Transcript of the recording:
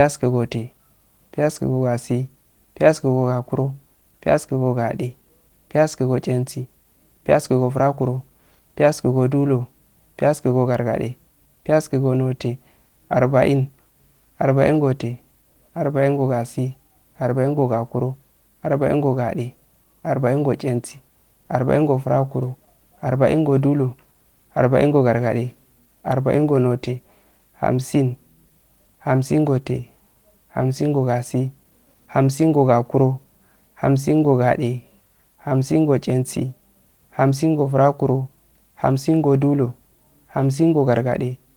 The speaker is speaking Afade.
piyasku go teh, piyasku go gasi, piyasku go gokuro, piyasku go gade, piyasku go tchengi, piyasku go frakwro, piyasku godulhu, piyasku gogargade, piyasku gonoteh, arbbain teh, arbbain gogasi, arbbain gogakuro, arbbain gogade, arbbain gotchengi, arbbain gofrakuro, arbbain godulhu, arbbain gosargade, arbbain go noteh, hamssin, hamssin go teh, hamssin go dasi, hamssin go gakuro, hamssin go gade, hamssin go tchensi, hamssin go frakuro, hamssin go dulhu, hamssin go gargade,,